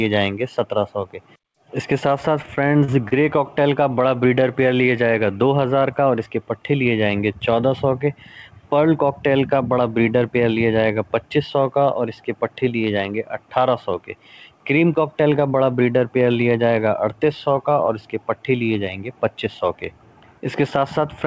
जाएंगे सौ के इसके साथ साथ फ्रेंड्स ग्रे कॉकटेल का बड़ा ब्रीडर पेयर लिए जाएगा 2000 का और इसके पट्टे लिए जाएंगे 1400 के पर्ल कॉकटेल का बड़ा ब्रीडर पेयर लिया जाएगा 2500 का और इसके पट्टे लिए जाएंगे 1800 के क्रीम कॉकटेल का बड़ा ब्रीडर पेयर लिया जाएगा अड़तीस का और इसके पट्टे लिए जाएंगे पच्चीस के इसके साथ साथ